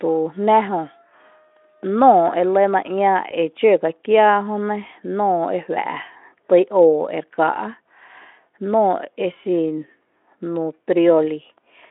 jnⱥ jö, nóoó e lɇna ‘ñaa e dxǿ jö gá kiáá jönɇ, nóoó ejuⱥ’ tý oo ere káa’ nóoó exin Nutrioli